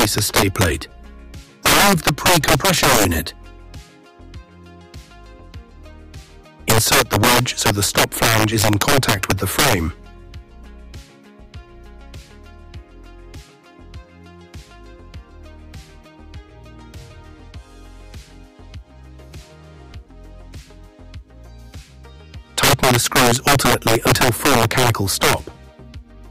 a stay plate. Remove the pre-compression unit. Insert the wedge so the stop flange is in contact with the frame. Tighten the screws alternately until full mechanical stop.